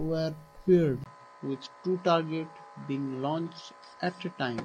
were paired, with two targets being launched at a time.